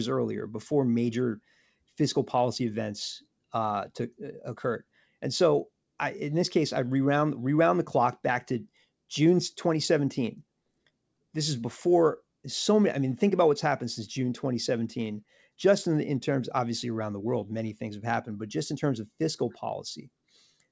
earlier before major fiscal policy events uh, to, uh, occurred and so I, in this case i rewound rewound the clock back to june 2017 this is before so many. I mean, think about what's happened since June 2017. Just in, in terms, obviously, around the world, many things have happened, but just in terms of fiscal policy,